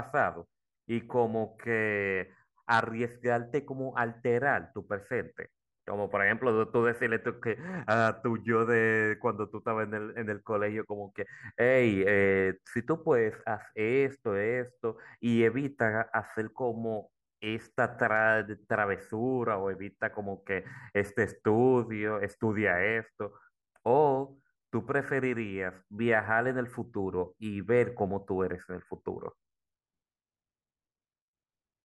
pasado y como que arriesgarte como alterar tu presente? Como por ejemplo, tú tú decirle tú que, a tu yo de cuando tú estabas en el, en el colegio, como que, hey, eh, si tú puedes, haz esto, esto, y evita hacer como esta tra- travesura o evita como que este estudio, estudia esto. O ¿Tú preferirías viajar en el futuro y ver cómo tú eres en el futuro?